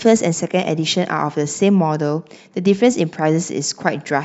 first and second edition are of the same model the difference in prices is quite